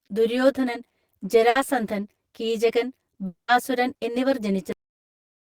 ദുര്യോധനൻ, ജരാസന്ധൻ, കീചകൻ, ബകാസുരൻ എന്നിവർ ജനിച്ചത് ഒരേ